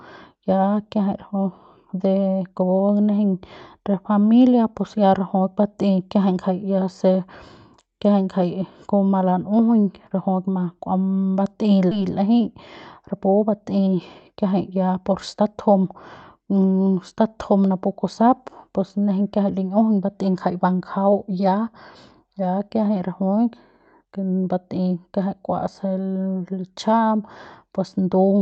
ya kiajay rajuik de kupu nejeiñ re familia pus ya rajuik bat'ey kiajay ngajay ya se kiajay ngajay malan'ujuñ rajuik bat'ey y l'ejey rapu bat'ey kiajay ya por statujum statujum napu kusap pus nejeiñ kiajay lin'iujuñ bat'ey ngajay banjau ya ya kiajay rajuik bat'ey kiajay kuase lichajam pus ndung